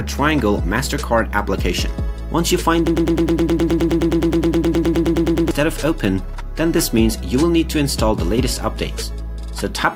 Triangle MasterCard application. Once you find instead of open, then this means you will need to install the latest updates. So tap